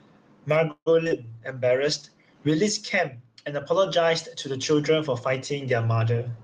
Margolin, embarrassed, released Kemp and apologized to the children for fighting their mother.